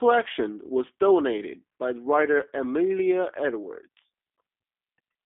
collection was donated by the writer Amelia Edwards.